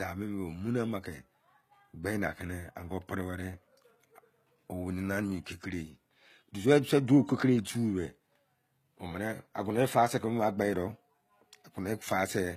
dau be omoni ama ki gbena kini o ango pri weri o nans nimi eyi mini kekere be duo koo ma agbe do agionu wei faa se